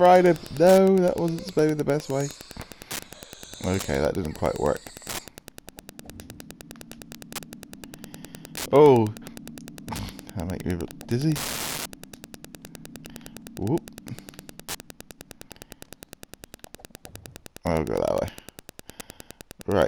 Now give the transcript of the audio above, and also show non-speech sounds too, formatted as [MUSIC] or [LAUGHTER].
fried him. No, that wasn't maybe the best way. Okay, that didn't quite work. Oh. That [SIGHS] might me a bit dizzy. Whoop. I'll go that way.